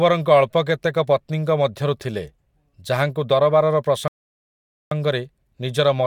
ଆକବରଙ୍କ ଅଳ୍ପ କେତେକ ପତ୍ନୀଙ୍କ ମଧ୍ୟରୁ ଥିଲେ, ଯାହାଙ୍କୁ ଦରବାରର ପ୍ରସଙ୍ଗରେ ନିଜର